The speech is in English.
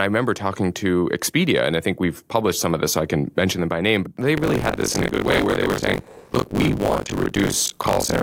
I remember talking to Expedia, and I think we've published some of this, so I can mention them by name. But they really had this in a good way where they were saying, look, we want to reduce call center